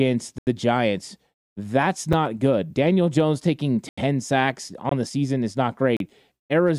against the Giants. That's not good. Daniel Jones taking 10 sacks on the season is not great.